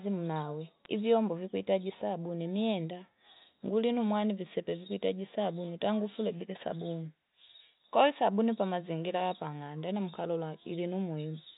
lazima unawe, ivyombo kuihitaji saabuni mienda nguli mwanu visepe vikuitaji sabuni tangu fule bila sabuni kwahiyo saabuni kwa mazingira apa ang'ande nena mkalola ilunumuimu